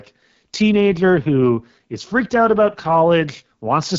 teenager who is freaked out about college, wants to